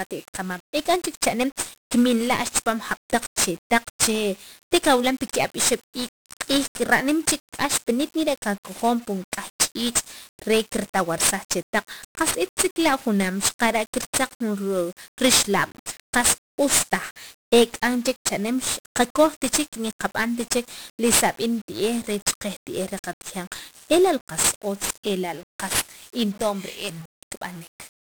qate't qamam ek'an chek chane'm kiminla'x chipaam pi jab' taq chek chetaq che te kawilan pi ki'ab' ixeb' iik' q'iij ra'nim chek k'ax pina't nera' kakojon pi nik'yaj ch'iich' re kirtawarsaj chetaq qas et che la' junaam xaqara' kirtzaq jun rixalaab' qast ustaj ek'an chek cha'neem qakojt chek niqab'ant chek li sab'in ti'ej reech cheqej tie'ej re qatijan ela' qas otz ela' qas intom re'en kib'anek.